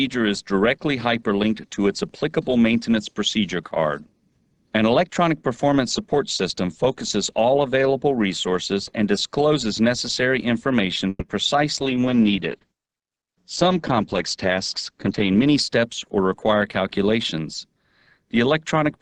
is directly hyperlinked to its applicable maintenance procedure card. An electronic performance support system focuses all available resources and discloses necessary information precisely when needed. Some complex tasks contain many steps or require calculations. The Electronic